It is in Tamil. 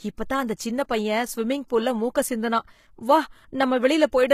இப்பதான் அந்த சின்ன பையன் ஸ்விம்மிங் பூல்ல மூக்கை சிந்தினான். வா நாம வெளியில